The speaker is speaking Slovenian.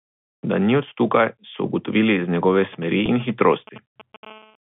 Da ni od tukaj, so ugotovili iz njegove smeri in hitrosti.